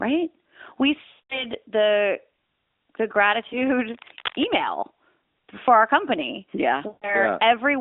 right? We started the the gratitude email for our company. Yeah. Where yeah. every